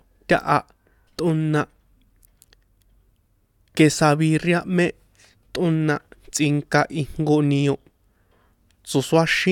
taha tꞌóna quesavirria mé tꞌóna tsꞌinka ijnko nio tso̱soáxin